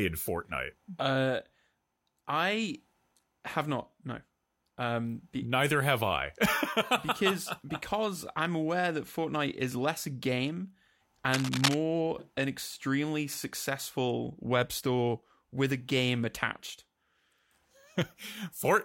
Fortnite? Uh, I have not. No. Um, be- Neither have I. because because I'm aware that Fortnite is less a game and more an extremely successful web store with a game attached. Fortnite.